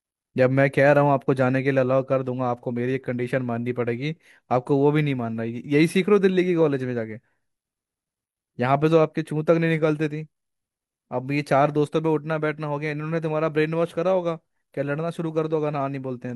जब मैं कह रहा हूँ आपको जाने के लिए अलाउ कर दूंगा आपको मेरी एक कंडीशन माननी पड़ेगी आपको वो भी नहीं मानना यही सीख रहे हो दिल्ली की कॉलेज में जाके यहाँ पे तो आपके चूं तक नहीं निकलती थी अब ये चार दोस्तों पे उठना बैठना हो गया इन्होंने तुम्हारा ब्रेन वॉश करा होगा क्या लड़ना शुरू कर दो अगर ना नहीं बोलते हैं